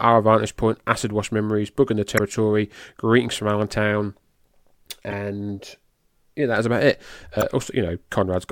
Our Vantage Point, Acid Washed Memories, Booking The Territory, Greetings from Allentown, and yeah, that's about it. Uh, also, you know, Conrad's